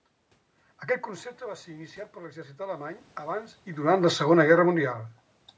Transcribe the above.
Aquest concepte va ser iniciat per l'exèrcit alemany abans i durant la Segona Guerra Mundial.